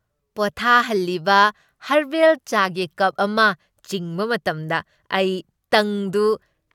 ꯄꯣꯊꯥꯍꯜꯂꯤꯕ ꯍꯔꯕꯜ ꯆꯥꯒꯤ ꯀꯞ ꯑꯃ ꯆꯤꯡꯕ ꯃꯇꯝꯗ ꯑꯩ ꯇꯪꯗꯨ